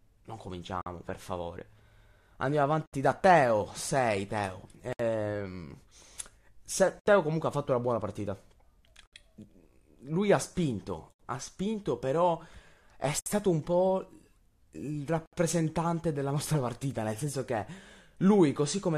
non cominciamo, per favore. Andiamo avanti da Teo, Sei Teo. Ehm, se, Teo comunque ha fatto una buona partita. Lui ha spinto, ha spinto però è stato un po' il rappresentante della nostra partita, nel senso che lui, così come